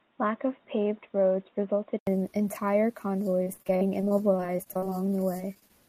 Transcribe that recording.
Lack of paved roads resulted in entire convoys getting immobilized along the way.